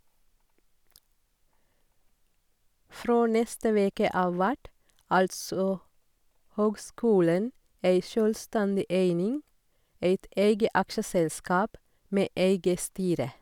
Frå neste veke av vert altså høgskulen ei sjølvstendig eining, eit eige aksjeselskap med eige styre.